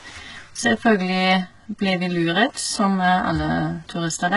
Selvfølgelig ble vi lurt, som alle turister der.